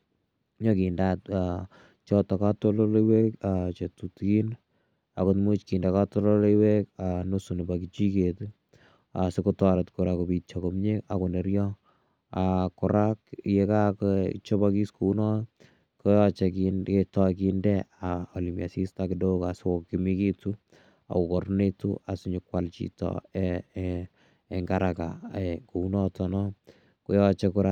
nyoo kindoot choton kotondoleiwek chetutukin ako imuch konde kotondoleiwek nusu nebo kichiket ii asikotoret koraa kobityo komie ak konerio, aa koraa yekokochobokis kounon koyoche ketoi kinde aa yemi asista kidogo asikokimekitu ak kokoronekitun asinyokwal chito ee haraka kounoton noo